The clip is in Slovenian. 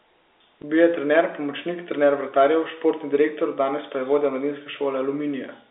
Bil je trener, pomočnik, trener vratarjev, športni direktor, danes pa je vodja mladinske šole Aluminija.